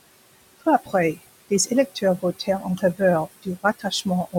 Peu après, des électeurs votèrent en faveur du rattachement au